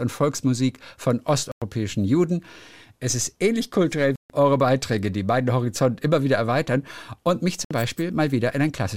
und Volksmusik von osteuropäischen Juden. Es ist ähnlich kulturell eure Beiträge, die meinen Horizont immer wieder erweitern und mich zum Beispiel mal wieder in ein klassisches